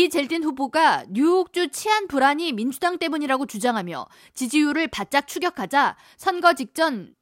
젤딘 후보가 뉴욕주 치안 불안이 민주당 때문이라고 주장하며 지지율을 바짝 추격하자 선거 직전